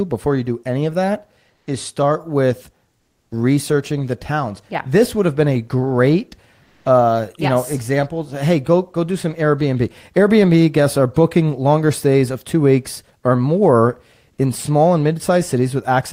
before you do any of that is start with researching the towns. Yeah. This would have been a great uh, you yes. know, examples. Hey, go go do some Airbnb. Airbnb guests are booking longer stays of two weeks or more in small and mid-sized cities with access